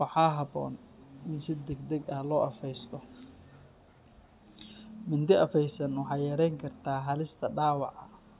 waxaa habboon in si degdeg ah loo afaysto. Mindi afeysan waxay yarayn kartaa halista dhaawaca